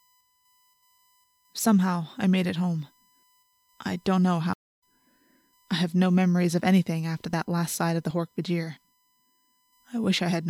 Somehow I made it home. I don't know how. I have no memories of anything after that last sight of the Hork-Bajir. I wish I had